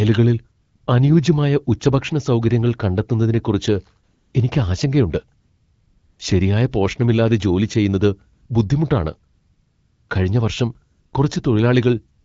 വയലുകളിൽ അനുയോജ്യമായ ഉച്ചഭക്ഷണ സൗകര്യങ്ങൾ കണ്ടെത്തുന്നതിനെക്കുറിച്ച് എനിക്ക് ആശങ്കയുണ്ട്. ശരിയായ പോഷണമില്ലാതെ ജോലി ചെയ്യുന്നത് ബുദ്ധിമുട്ടാണ്, കഴിഞ്ഞ വർഷം കുറച്ച് തൊഴിലാളികൾ